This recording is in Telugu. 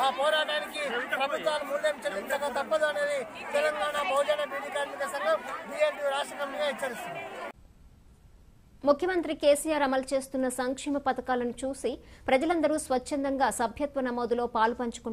ఆ పోరాటానికి ప్రభుత్వాలు మూల్యం చెల్లించక తప్పదు అనేది తెలంగాణ బహుజన బీడీ కార్మిక సంఘం బీఎన్టీ రాష్ట్ర కమిటీగా హెచ్చరిస్తుంది ముఖ్యమంత్రి కేసీఆర్ అమలు చేస్తున్న సంక్షేమ పథకాలను చూసి ప్రజలందరూ స్వచ్ఛందంగా సభ్యత్వ నమోదులో పాలుపంచుకుంటున్నారని